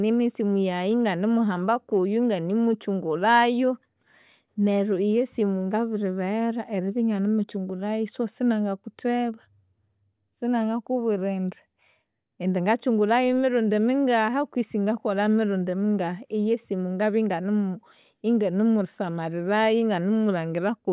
inganenesimu yayi inganimuhambakuyu, inganimukyungulhayu, neryo iyo esimu ngabiribeghera eribya inganimukyungulhayu, so sinangakutheba. Sinangakubwira indi indi ngakyungulhayu mirundi mingaha kwisi ngakolha mingaha, iyo esimu ngabya inganimu inganimusamalirayu, inganimulhangira